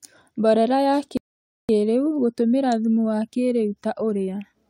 Mborera ya kĩrĩu:Gũtũmĩra thumu wa kĩrĩu, ta ũrĩa